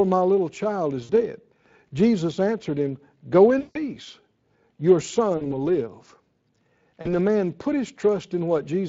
my little child is dead. Jesus answered him, Go in peace, your son will live. the man put his trust in what Jesus